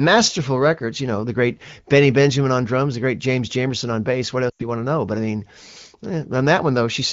masterful records. You know, the great Benny Benjamin on drums, the great James Jamerson on bass. What else you want to know? But I mean, eh, on that one though, she